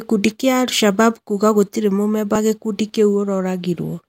Gĩkundi gĩa Al-Shabab kuga gũtirĩ mũmeba wa gĩkundi kĩu ũroragirwo.